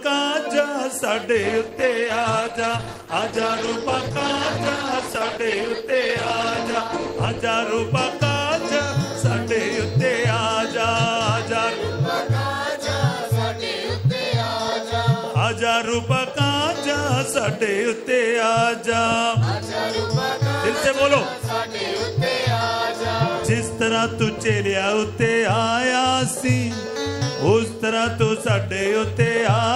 का जा साढ़े उत्ते आजा आजा रूपा का जा साढ़े उत्ते आजा आजा रूपा का जा साडे उत्ते आजा आजा रूपा जा साडे उत्ते आजा आजा का जा साडे उत्ते आजा दिल से बोलो जिस तरह तू चलिया उत्ते आया सी ਉਸ ਤਰ੍ਹਾਂ ਤੂੰ ਸਾਡੇ ਉੱਤੇ